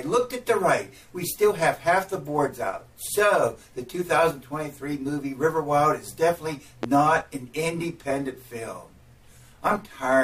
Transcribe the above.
looked at the right. We still have half the boards out. So, the 2023 movie River Wild is definitely not an independent film. I'm tired.